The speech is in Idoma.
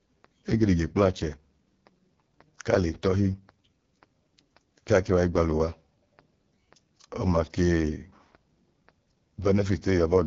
ege l'ije kplachẹ k'ale t'ọhi kaa ke wai gba luwaọma kee benefit ei yọbọọ